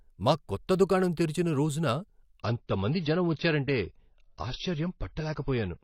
మా కొత్త దుకాణం తెరిచిన రోజున అంతమంది జనం వచ్చారంటే ఆశ్చర్యం పట్టలేకపోయాను..